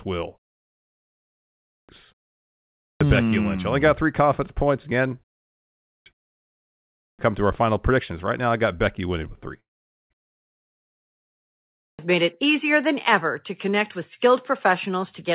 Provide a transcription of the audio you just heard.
will lose to Becky hmm. Lynch. Only got three confidence points again. come to our final predictions. Right now, I got Becky winning with three. has made it easier than ever to connect with skilled professionals to get